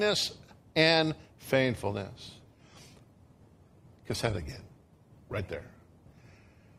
and faithfulness. Chesed again, right there.